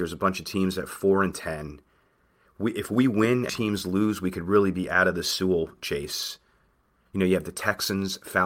There's a bunch of teams at four and ten. We, if we win and teams lose, we could really be out of the Sewell chase. You know, you have the Texans,